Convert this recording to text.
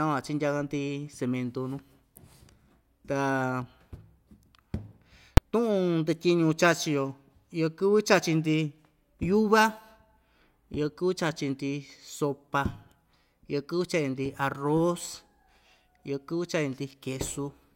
takuan chindyaka‑ndi cementu nuu ta tuꞌun ndɨtyiñu chachi‑yo iyo kɨvɨ chachi‑ndi yuva iyo kɨvɨ chachi‑ndi sopa iyo kɨvɨ chachi‑ndi arroz iyo kɨvɨ chain‑ndi quesu